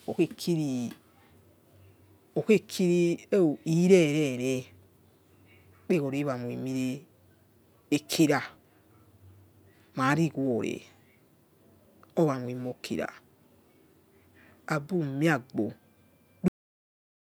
okhekir oh okhekiri ireire re ikpegoro eramoime kira mariwo re oramoimokira abumiagbo